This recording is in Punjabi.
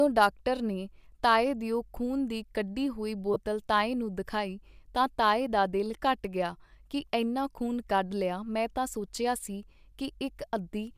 ਡਾਕਟਰ ਨੇ ਤਾਏ ਦਿਓ ਖ਼ੂਨ ਦੀ ਕੱਢੀ ਹੋਈ ਬੋਤਲ ਤਾਏ ਨੂੰ ਦਿਖਾਈ ਤਾਂ ਤਾਏ ਦਾ ਦਿਲ ਘਟ ਗਿਆ ਕੀ ਏਨਾ ਖ਼ੂਨ ਕੱਢ ਲਿਆ ਮੈਂ ਤਾਂ ਸੋਚਿਆ ਸੀ ਕੀ ਇੱਕ ਅੱਧੀ